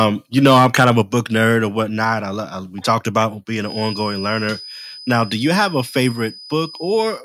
um, you know, I'm kind of a book nerd or whatnot. I, I, we talked about being an ongoing learner. Now, do you have a favorite book or